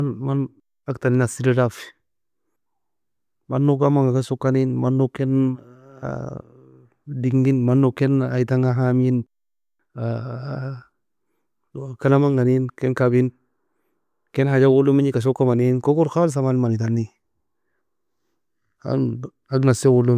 man man uge tani nassiela dafi manog aman ga soka nien manog ken deingin manog kin ayie tanga hamien. Kin amanga neein ken kabin kin حاجة اول log soka manien kogor خالص man mani tani age nassie اول log